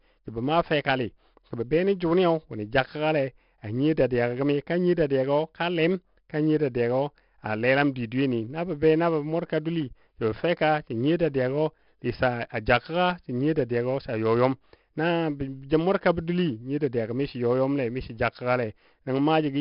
səbə maa fɛkali sə bə be nə jʊnɨyo wʊnɨ ja kəggale a nyiyo dadiyagɔ gəmi ka nyiyo dadiyago ka lem ka nyiyo dadiyagɔ a lela di dweyeni na bə be nabɔ mʊrka dul bəno sə nyiyo dadiya gɔ a ja kəgga sə nyiyo dadiya sa yɔ yɔ na jə mʊrkabɔ dulli nyiyo dadiyago miso ja kəggalei nəngɔ maaji go